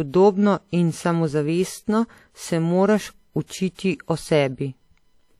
udobno in samozavestno, se moraš učiti o sebi.